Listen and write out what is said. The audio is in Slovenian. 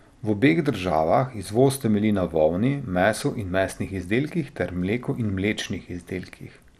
V obeh državah izvoz temelji na volni, mesu in mesnih izdelkih ter mleku in mlečnih izdelkih.